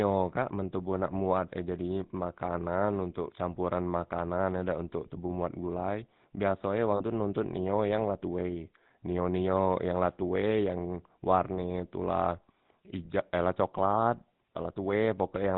nio kak men toboh nak moat e jadi makanan ontok camporan makanan e dak ontok toboh moat gulai, biaso e wong tu nontot nio yang la tue, nio- nio yang la tue yang warne e tu la ija e la coklat la tue pokok e yang